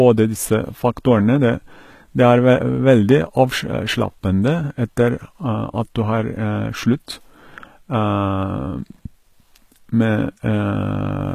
både disse faktorene, det det er ve veldig avsj slappende etter at du har slutt med